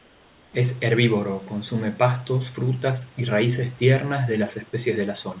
Es herbívoro, consume pastos, frutas y raíces tiernas de las especies de la zona.